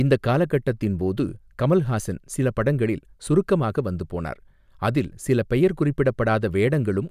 இந்தக் காலகட்டத்தின் போது கமல்ஹாசன் சில படங்களில் சுருக்கமாக வந்துபோனார், அதில் சில பெயர் குறிப்பிடப்படாத வேடங்களும்